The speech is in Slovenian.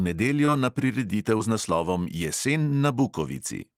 nedeljo na prireditev z naslovom jesen na bukovici.